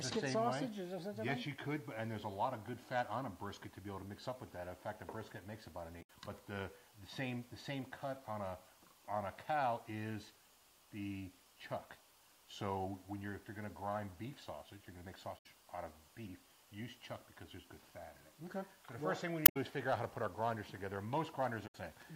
brisket is the same sausage? Way. yes, you could, but, and there's a lot of good fat on a brisket to be able to mix up with that. In fact, a brisket makes about an but the, the same the same cut on a on a cow is the chuck. So when you're if you're going to grind beef sausage, you're going to make sausage out of beef use chuck because there's good fat in it. Okay. So the well, first thing we is figure out how to put our grinders together. Most grinders same.